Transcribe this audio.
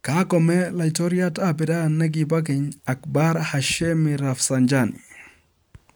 kakome laitoriat ab Iran ne kibo keny Akbar Hashemi Rafsanjani.